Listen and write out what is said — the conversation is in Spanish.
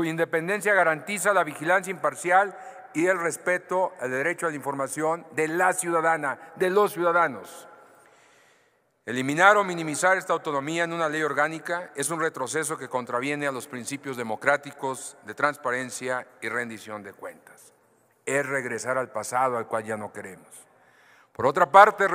cuya independencia garantiza la vigilancia imparcial y el respeto al derecho a la información de la ciudadana, de los ciudadanos. Eliminar o minimizar esta autonomía en una ley orgánica es un retroceso que contraviene a los principios democráticos de transparencia y rendición de cuentas. Es regresar al pasado al cual ya no queremos. Por otra parte,